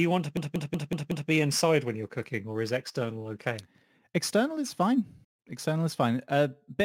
you want to be inside when you're cooking or is external okay? External is fine. External is fine. A bit